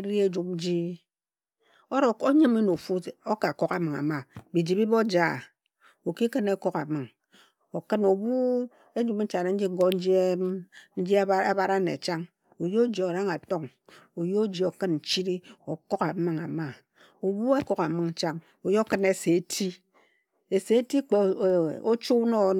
Onyime na ofu se, o ka kog a ming ama biji bhi mo ja a. Oki khin ekog a ming, okhin, ebhu e-jum nchane nji ngo, nji em nji ebhara ne chang, oyi oji, orang a tong, oyi oji okhin nchiri okog a ming ama. Ebhu ekogaming chang, oyi okhin esa eti, eti kpe ochu na o yen